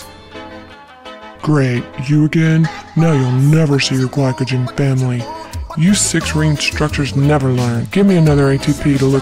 Great, you again? Now you'll never see your glycogen family. You six-ring structures never learn. Give me another ATP to look